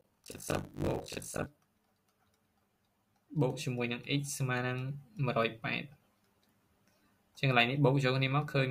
70បូក70បូកជាមួយនឹង x ស្មើនឹង108ចឹងកន្លែងនេះបូកចូលគ្នាមកឃើញ